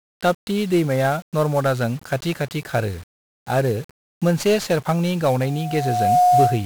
ताप्ती दैमाया नर्मदाजों खाथि खाथि खारो आरो मोनसे सेरफांनि गावनायनि गेजेरजों बोहोयो।